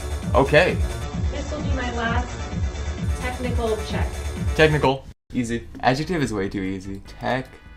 Okay. This will be my last technical check. Technical. Easy. Adjective is way too easy. Tech.